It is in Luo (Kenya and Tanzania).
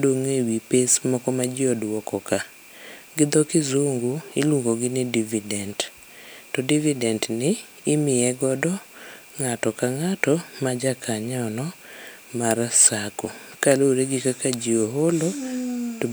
madong' ewi pes moko ma ji odwoko ka. Gidho kizungu iluongo gi ni divident, to divident ni imiye godo ng'ato ka ng'ato ma ja kanyono mar sako. Kaluwore gi kaka ji oholo to